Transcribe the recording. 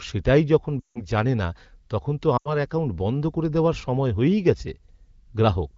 সেটাই যখন জানে না তখন তো অ্যাকাউন্ট বন্ধ করে দেওয়ার সময় হয়েই গেছে। গ্রাহক